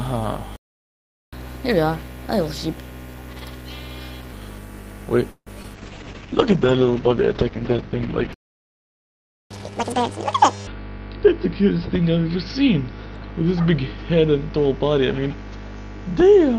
huh. Here we are. A little sheep. Wait. Look at that little Bobby attacking that thing like like his parents. I mean, look at that. That's the cutest thing I've ever seen with this big head and tall body. I mean, damn!